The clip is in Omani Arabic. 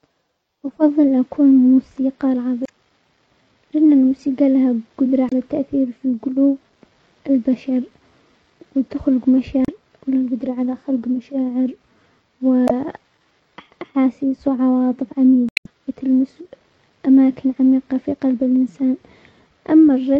افضل اكون موسيقارعظيم، لان الموسيقى لها قدرة على التأثير في القلوب البشر، وتخلق مشاعر و القدرة على خلق مشاعر و احاسيس وعواطف عميقة، وتلمس اماكن العميقة في قلب الانسان، اما الرسم